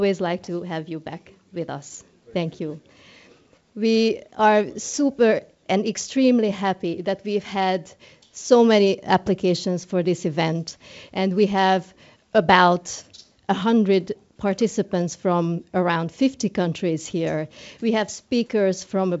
always like to have you back with us. Thank you. We are super and extremely happy that we've had so many applications for this event, and we have about 100 participants from around 50 countries here. We have speakers from